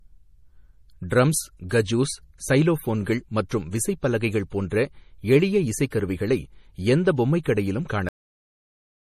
Drums, kazoos, சைலோஃபோன்கள் மற்றும் விசைப்பலகைகள் போன்ற எளிய இசைக்கருவிகளை எந்த பொம்மை கடையிலும் காணலாம்.